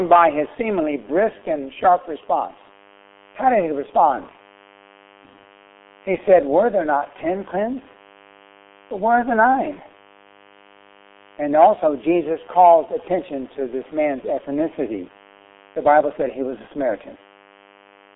by his seemingly brisk and sharp response. How did he respond? He said, Were there not ten cleansed? But where are the nine? And also, Jesus calls attention to this man's ethnicity. The Bible said he was a Samaritan.